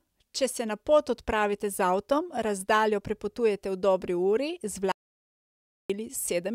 Če se na pot odpravite z avtom, razdaljo prepotujete v dobri uri, z porabili sedem